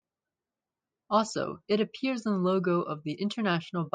Also, it appears in the logo of the International